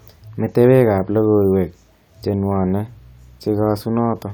Metewek ab logoiwek chenwone chekasunoto